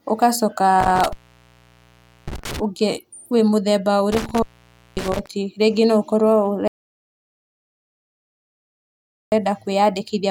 ũgacoka mũthemba igoti rĩngĩ noũkorwo ũrenda kwĩandĩkithia